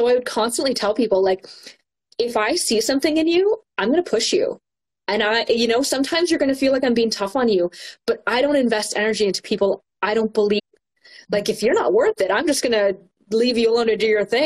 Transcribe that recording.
I would constantly tell people, like, if I see something in you, I'm going to push you and I, you know, sometimes you're going to feel like I'm being tough on you, but I don't invest energy into people I don't believe Like, if you're not worth it, I'm just going to leave you alone to do your thing